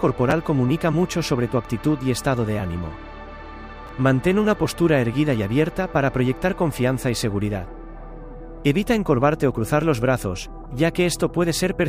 corporal comunica mucho sobre tu actitud y estado de ánimo. Mantén una postura erguida y abierta para proyectar confianza y seguridad. Evita encorvarte o cruzar los brazos, ya que esto puede ser